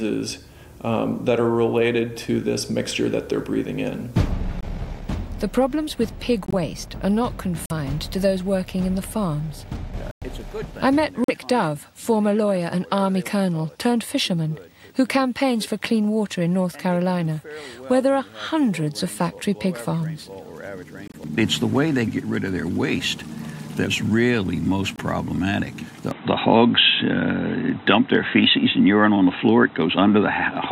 um, that are related to this mixture that they're breathing in. The problems with pig waste are not confined to those working in the farms. I met Rick Dove, former lawyer and Army colonel turned fisherman, who campaigns for clean water in North Carolina, where there are hundreds of factory pig farms average rainfall. It's the way they get rid of their waste that's really most problematic. The, the hogs uh, dump their feces and urine on the floor. It goes under the hog